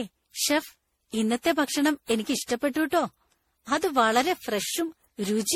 Chef, ഇന്നത്തെ ഭക്ഷണം എനിക്ക് ഇഷ്ടപ്പെട്ടു ട്ടോ . അത് വളരെ ഫ്രഷും